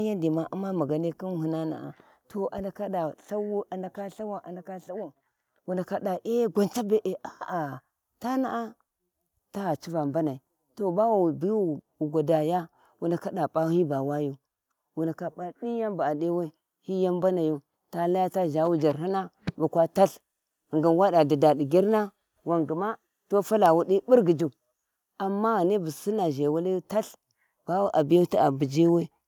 yaudi ma uuma magani khin hunanəa ta a ndaka ihawau a ndaka ihawau wu ndaka ee gwan cabe aa tana’a ta civa mbanai bawu biwi wu gwadiya wu ndaka da p’a hiba wayu wu ndaka p’a din yani bu a divi p’a hi wayu wu ndaka da p’a diu yani bu a diwi hi yau mbanayu fa laya ta zhwau jarhina buwa talh ghingin wada diddadi girna wa gue to falawu di bighiju amma ghani bu sino ʒhewali talh ba a biti a bujiwi.